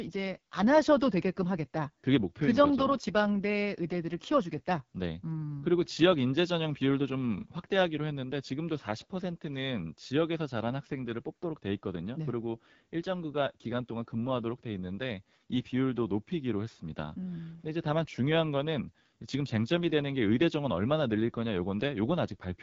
이제 안 하셔도 되게끔 하겠다. 그게 목표인 그 정도로 거죠. 지방대 의대들을 키워주겠다. 네. 음. 그리고 지역 인재 전형 비율도 좀 확대하기로 했는데 지금도 40%는 지역에서 자란 학생들을 뽑도록 돼 있거든요. 네. 네. 그리고 일정그가 기간 동안 근무하도록 돼 있는데 이 비율도 높이기로 했습니다. 음. 근데 이제 다만 중요한 거는 지금 쟁점이 되는 게 의대 정원 얼마나 늘릴 거냐 요건데 요건 아직 발표를